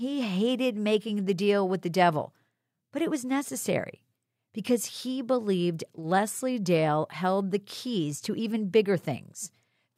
he hated making the deal with the devil, but it was necessary because he believed Leslie Dale held the keys to even bigger things,